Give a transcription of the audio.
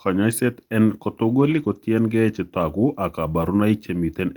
Kanyoiseet eng' tugul kotieng'ee chetogu ak kaborunoik chemiten